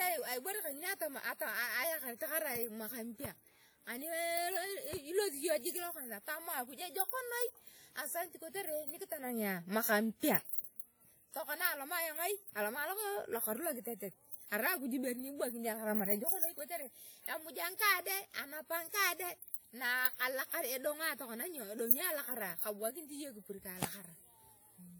a ibore ka ngini atama aekoret kerai mwaka mpya ani ilosi iyonga jik lokonisa tama. Akuj ejokonai asanti kotere nikitonangia mwaka mpya. Tokona alemaa ayong aiiatomaa lakaru lokitelet arai akuj ibuokona iyong alekhara atamar ejokonoi ketere emuja ngkaadee anapa ngkaade na aka endongio tokona inyoo edangio alokora kabuakinit tokona aying iyong nyoo kabuanikit ekipur ka alakara.